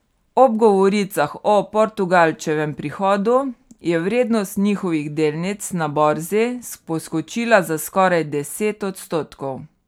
Ob govoricah o Portugalčevem prihodu je vrednost njihovih delnic na borzi poskočila za skoraj deset odstotkov.